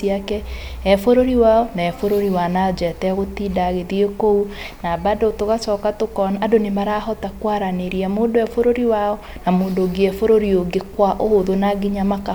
ciake ebũrũri wao, na ebũrũri wa nanja, ndegũtinda agĩthiĩ kũu.n Tũgacoka tũkona atĩ, andũ nĩmarahota kwaranĩria mũndũ ebũrũri wao na mũndũ ũngĩ ebũrũri ũngĩ na ũhũthũ, na nginya